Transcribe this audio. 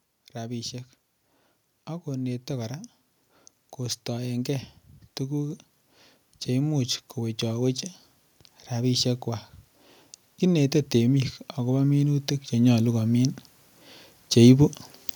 rabisiek ak konete kora kostoenge tuguk Che imuch kowechowech rabisiek kwak inete temik agobo minutik Che nyolu komin cheibu